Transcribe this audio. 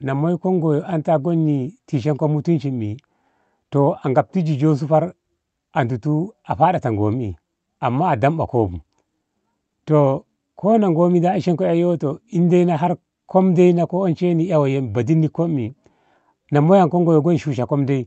na moi ko ngo anta a go ni tishenko mutunshi min toh a ngabti jijo su fa a ditu a farata ngoi wom amma a damba koi bu toh ko na ngom woi goni ishenko ei yoto indai na har kom ko onshenni ei woiye badinni kom yi na moyan ko ngoi goni shusha kom